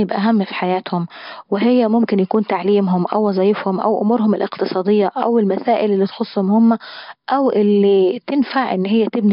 أهم اف حياتهم وهي ممكن اتكون تعليمهم او وظايفهم او امورهم الاقتصادية او المسائل اللي تخصهم هما، أو اللي تنفع ان هي تبني